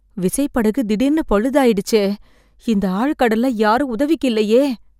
விசைப் படகு திடீர்னு பழுதாய்டுச்சே... இந்த ஆழ்கடல்ல யாரும் உதவிக்கு இல்லயே...